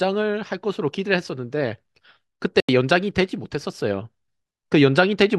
연장을 할 것으로 기대를 했었는데 그때 연장이 되지 못했었어요. 그 연장이 되지